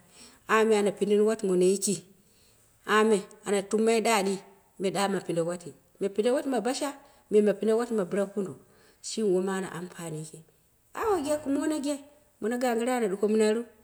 amma me ana pindini wati mono jiki, ah me ana tummai ɗaɗei ɗa ma pinde wati, pinde wati ma basha, me ma pinde wati ma bɨrakondo, shimi woma ana ampani yiki ah lekɨ mnono ge mono gngɨre ana ɗuko mina ru?